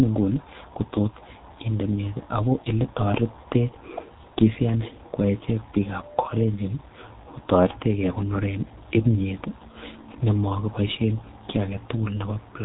inguni ko tot inde kimiet ako oletoretitech kisyani ko echek bik ab kolenjin ko toretech kekonoren imiet tii nemokiboishen kii agetukul nebo